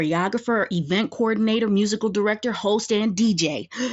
choreographer, event coordinator, musical director, host, and DJ.